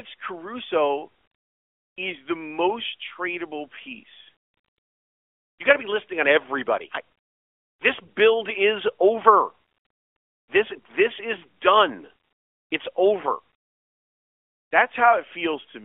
Caruso is the most tradable piece. You got to be listening on everybody. I, this build is over. This this is done. It's over. That's how it feels to